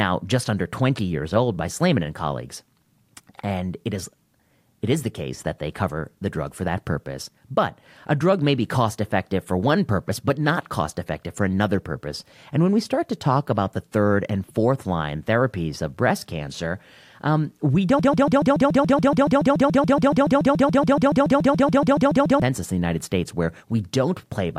now just under 20 years old by Slamon and colleagues. And it is it is the case that they cover the drug for that purpose. But a drug may be cost effective for one purpose, but not cost effective for another purpose. And when we start to talk about the third and fourth line therapies of breast cancer, um, we don't consensus in the United States where we don't play by